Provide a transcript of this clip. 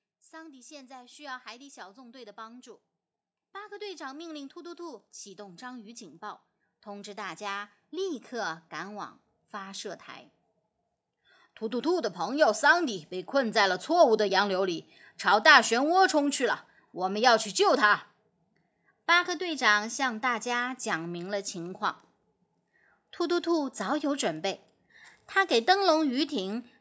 桑迪现在需要海底小纵队的帮助。巴克队长命令突突兔启动章鱼警报，通知大家立刻赶往发射台。突突兔的朋友桑迪被困在了错误的洋流里，朝大漩涡冲去了。我们要去救他。巴克队长向大家讲明了情况。突突兔早有准备。他给灯笼鱼艇